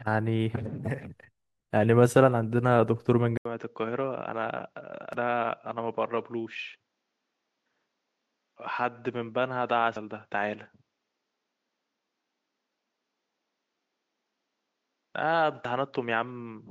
يعني يعني مثلا عندنا دكتور من جامعة القاهرة انا ده انا ما بقربلوش حد من بنها ده عسل ده تعالى اه امتحاناتكم يا عم